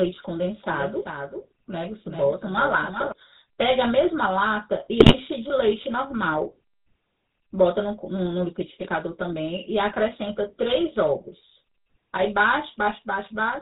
leite condensado, né? Você bota uma lata, pega a mesma lata e enche de leite normal, bota no, no- no liquidificador também e acrescenta três ovos. Aí bate, bate, bate, bate,